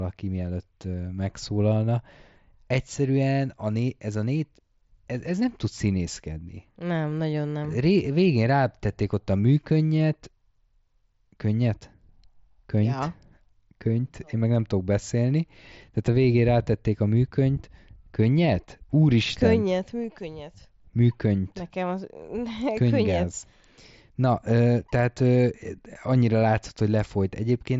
valaki mielőtt megszólalna, egyszerűen a né, ez a nét, ez, ez nem tud színészkedni. Nem, nagyon nem. Ré, végén rátették ott a műkönnyet, könnyet? Könyt? Ja. Könyt, én meg nem tudok beszélni. Tehát a végén rátették a műkönyt, könnyet? Úristen! Könnyet, műkönnyet. Műkönyt. Nekem az... Ne, könnyet. Na, ö, tehát ö, annyira látszott, hogy lefolyt. Egyébként